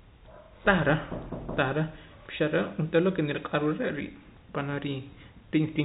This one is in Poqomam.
Tah reh tah reh xare' onteera lo ke niriq'arwa re' ri panaa' rinstinto